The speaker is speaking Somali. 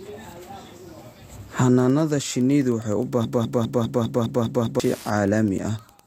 Xannaanada shinnidu waxay u baahan caalami ah.